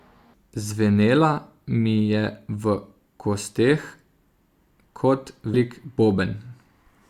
Zvenela mi je v kosteh kot velik boben.